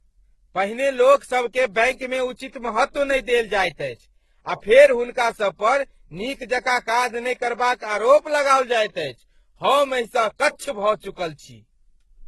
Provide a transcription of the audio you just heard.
पहिने लोकसभकेँ बैंकमे उचित महत्व नहि देल जायत अछि, आ फेर हुनकासभ पर नीक जकाँ काज नहि करबाक आरोप लगाओल जाइत अछि। हम एहिसँ अक्च्छ भऽ चुकल छी।